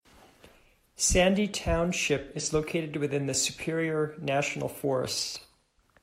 Sandy Township is located within the Superior National Forest.